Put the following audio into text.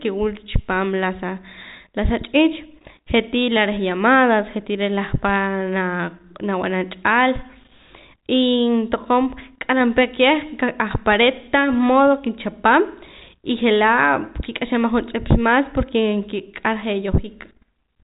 ke wul chipaam la sa la sa ch'iich' je' tii la reh llamadas je'tii reh ahpa' laa naa b'anam ach'al y toqom q'aram pa keh ke ahpare' tah moodo kichapam y je'laa kik'axamaj juntz'ep chah maas porque je nkik'ar je' yo'jik